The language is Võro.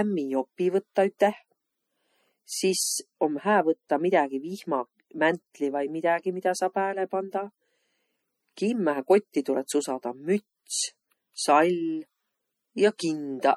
lämmi jopi võttaq üteh. Sis um hää võttaq midägi vihmamäntli vai midägi, midä saa pääle pandaq. Kimmähe kotti tulõ tsusadaq müts, sall ja kindaq